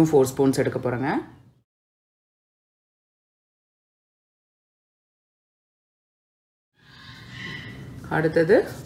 இதுவும் four spoons எடுக்க போகிறேங்க அடுத்தது